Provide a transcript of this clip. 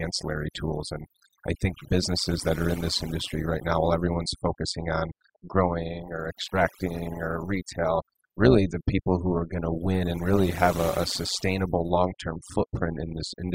ancillary tools, and I think businesses that are in this industry right now, while everyone's focusing on growing or extracting or retail, really the people who are going to win and really have a, a sustainable long term footprint in this